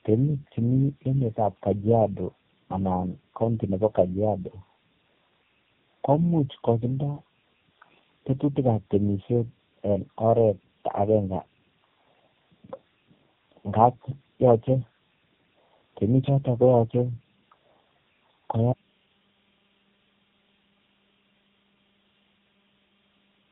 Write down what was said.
Temik chemi enetab Kajiado anan county nebo Kajiado ko much kosulda tetutik ab temisiet en oret agenge ngab yoche temik choto koyoche koyai